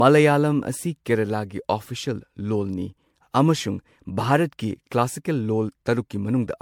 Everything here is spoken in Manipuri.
ꯃꯥꯂꯥꯌꯥꯂꯝ ꯑꯁꯤ ꯀꯦꯔꯂꯥꯒꯤ ꯑꯣꯐꯤꯁꯤꯌꯦꯜ ꯂꯣꯜꯅꯤ꯫ ꯑꯃꯁꯨꯡ ꯚꯥꯔꯠꯀꯤ ꯀ꯭ꯂꯥꯁꯤꯀꯦꯜ ꯂꯣꯜ ꯇꯔꯨꯛꯀꯤ ꯃꯅꯨꯡꯗ